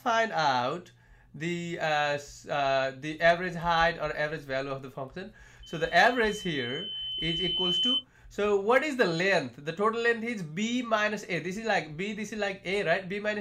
find out the, uh, uh, the average height or average value of the function. So the average here is equals to, so what is the length? The total length is b minus a. This is like b, this is like a, right? b minus